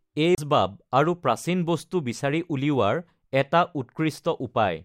এইবোৰ আচবাব আৰু প্ৰাচীন বস্তু বিচাৰি উলিওৱাৰ এটা উৎকৃষ্ট উপায়।